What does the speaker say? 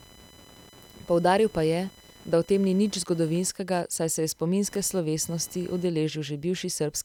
Poudaril pa je, da v tem ni nič zgodovinskega, saj se je spominske slovesnosti udeležil že bivši srbski